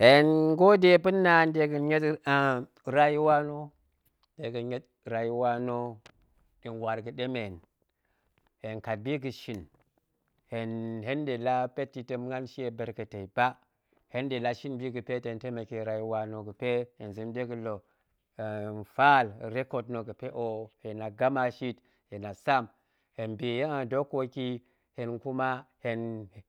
Hen gode pa̱ naan dega̱ niet rau wa na̱, nɗa̱a̱n waar ga̱ɗemen, hen ga̱kat bi ga̱nshin, hen hen nɗe la pet yi tong muan shie berka tei ba, hen nɗe la shin a bi ga̱pe tong temeke rayuwa na̱, ga̱pe hen zem dega̱n la̱ file record na ga̱pe oh, hen la gama shit hen la sam, hen bi dokoki, hen kuma hen,